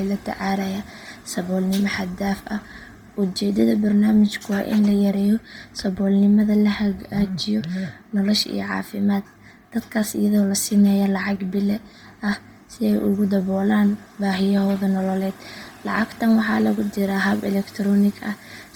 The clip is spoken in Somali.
la tacaalaya saboolnimo xad dhaaf ah. Ujeedada barnaamijku waa in la yareeyo saboolnimada, la hagaajiyo nolosha iyo caafimaadka dadkaas iyadoo la siinayo lacag bille ah si ay ugu daboolaan baahiyahooda nololeed. Lacagtan waxaa lagu diraa hab elektaroonik ah